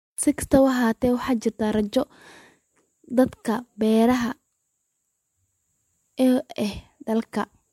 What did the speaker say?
Si kastaba ha ahaatee, waxaa jirta rajo dhanka beeraha ah ee dalka.